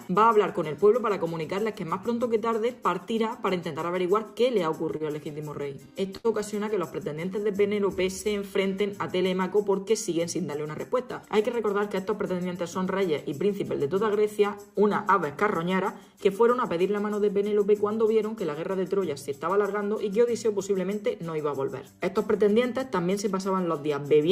va a hablar con el pueblo para comunicarles que más pronto que tarde partirá para intentar averiguar qué le ha ocurrido al legítimo rey. Esto ocasiona que los pretendientes de Penélope se enfrenten a Telémaco porque siguen sin darle una respuesta. Hay que recordar que estos pretendientes son reyes y príncipes de toda Grecia, unas aves carroñeras que fueron a pedir la mano de Penélope cuando vieron que la guerra de Troya se estaba alargando y que Odiseo posiblemente no iba a volver. Estos pretendientes también se pasaban los días